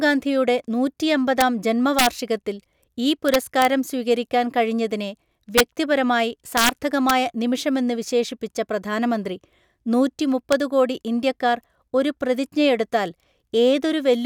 നൂറ്റിഅമ്പതാം ജന്മവാര്ഷികത്തില്‍ ഈ പുരസ്ക്കാരം സ്വീകരിക്കാന്‍ കഴിഞ്ഞതിനെ വ്യക്തിപരമായി സാര്‍ഥകമായ നിമിഷമെന്നുവിശേഷിപ്പിച്ച പ്രധാനമന്ത്രി, നൂറ്റിമുപ്പതുകോടി ഇന്ത്യാക്കാര്‍ ഒരു പ്രതിജ്ഞയെടുത്താല്‍ ഏതൊരു